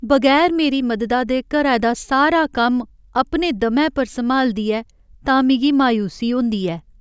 बगैर मेरी मददा दे घरै दा सारा कम्म अपने दमै पर सम्हालदी ऐ तां मिगी मायूसी होंदी ऐ।